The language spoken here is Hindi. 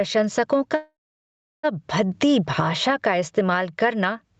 प्रशंसकों का भद्दी भाषा का इस्तेमाल करना